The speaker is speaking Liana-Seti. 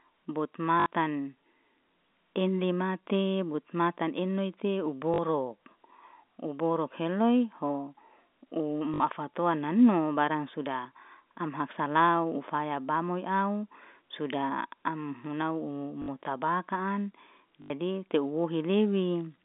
botmatan enlima ti but matam enoite u boruk, uboruk heloyhu, u mu afatoya nanum barang suda am haksalau ufaya bamoi au suda, am huna u mutabakan jadi te uhi liwi,